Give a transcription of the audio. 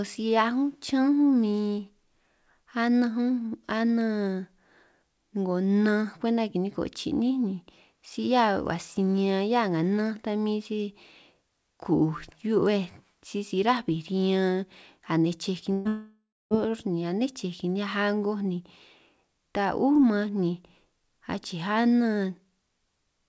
si 'hiaj únj chiñánj únj ni ananj únj anan 'ngo nnanj kwenta kiniko' chi'ní ni, si 'hiá ba sinean ta mi si ku'uj hiu'bej sisi ráj bij riñan anej chej kini'hiaj kolor, ni ané chej ni'hiaj a'ngoj ta 'ú man ni achiij anan